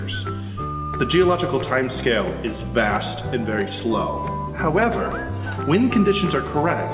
years. The geological time scale is vast and very slow. However, when conditions are correct,